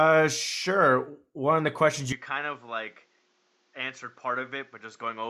Uh, sure. One of the questions you kind of like answered part of it, but just going